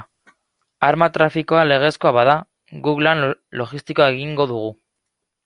arma trafikoa legezkoa bada, guk lan logistikoa egingo dugu.